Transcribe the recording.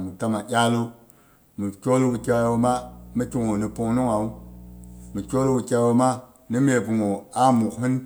yomma mhi kigu ni pung nunghawu, mhi kyol wukyai yomma mi myep gu a mugh sin